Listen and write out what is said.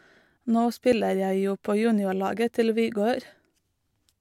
- Nå spiller jeg jo på juniorlaget til Vigør.